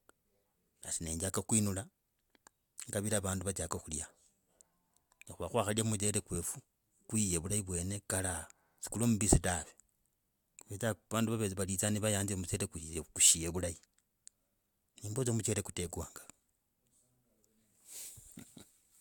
has nenjaka kuinula, ngavira vandu vachanga kulya. Nikhuva kwakalya mchele kwetu kuhile vulahi vwene kalaha. Si kuli muvisi dawe, kuvetsa vandu ve, valitsa nivayanzi mchele kushile vulahim ne ndio mchele kudekwanga.